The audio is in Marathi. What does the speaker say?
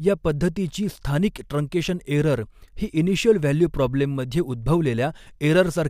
या पद्धतीची स्थानिक ट्रंकेशन एरर ही इनिशियल व्हॅ्ल्यू प्रॉ्ब्लेम मध्ये उद्भवलेल्या एररसारखीच